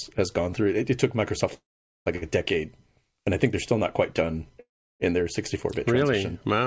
has gone through. It, it took Microsoft like a decade, and I think they're still not quite done in their 64-bit transition. Really?